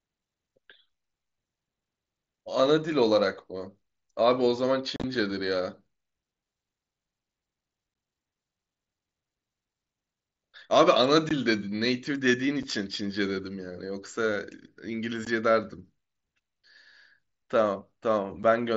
Ana dil olarak mı? Abi o zaman Çincedir ya. Abi ana dil dedin. Native dediğin için Çince dedim yani. Yoksa İngilizce derdim. Tamam tamam. Ben